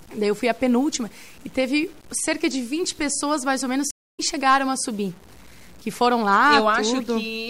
Daí eu fui a penúltima. E teve cerca de 20 pessoas, mais ou menos, chegaram a subir. Que foram lá, Eu tudo. acho que